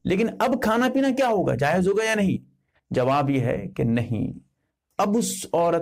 लेकिन अब खाना पीना क्या होगा जायज होगा या नहीं जवाब यह है कि नहीं अब उस औरत